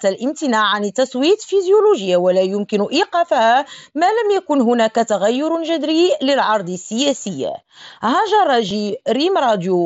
الامتناع عن التصويت فيزيولوجية ولا يمكن إيقافها ما لم يكن هناك تغير جذري للعرض السياسي هاجر ريم راديو